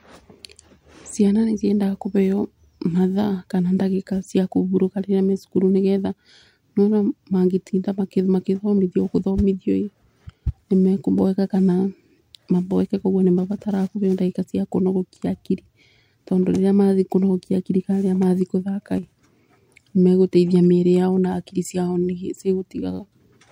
Ciana nĩ ciendaga kũbeo mathaa kana ndagĩka cia kũburũka rĩrĩa me cukuru nĩ getha, nĩ wona mangĩtinda makĩthomithio gũthomithio ĩ nĩ mekũboeka kana maboeke. Koguo nĩ mabataraga kũbeo ndagĩka cia kũnogokia hakiri, tondũ rĩrĩa mathiĩ kũnogokia hakiri kana mathi gũthaka ĩ nĩ megũteithia mĩrĩ yao na hakiri ciao nĩ cigũtiga